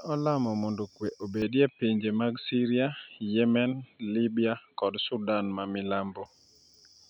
olamo mondo kwe obedi e pinje mag Syria, Yemen, Libya kod Sudan ma Milambo.